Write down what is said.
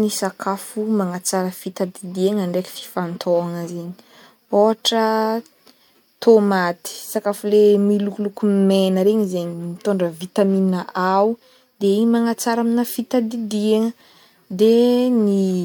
ny sakafo magnatsara fitatididiagna ndraiky fifantohagna zaigny ôhatra tomaty, sakafo lay milokoloko mena regny zaigny mitondra vitamine A o de igny magnatsara amina fitatidiagna de ny